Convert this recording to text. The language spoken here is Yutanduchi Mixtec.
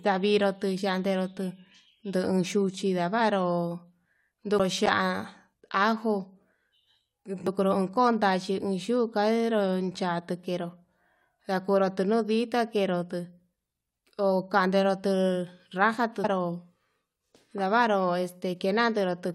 ndaviru tuyantenró nduu nduu yuchi ndavaro, ndukuru ya'a ajo ndukuru kontaxhi uyuu kainró uncha kenró nagturu no'o o dita ke, kenro tuu unkantero tuu raja tuu ndava, kenanturu tu